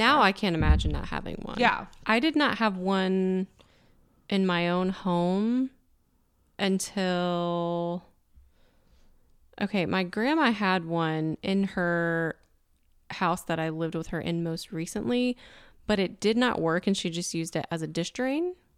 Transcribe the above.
Now I can't imagine not having one. Yeah. I did not have one in my own home until Okay, my grandma had one in her house that I lived with her in most recently, but it did not work and she just used it as a dish drain.